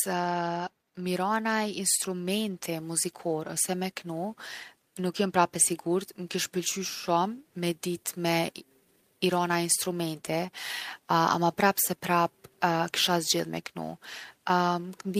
m’i ra naj instrumenti muzikorë ose me knu nuk jom prap e sigurtë. M’kish pëlqy shumë me ditë me i ra naj instrumenti ama prap se prap kisha zgjedh me knu. Këndimi